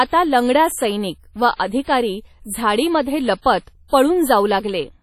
आता लंगडा सैनिक व अधिकारी झाडीमधे लपत पळून जाऊ लागले.